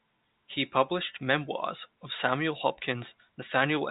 He published memoirs of Samuel Hopkins, Nathanael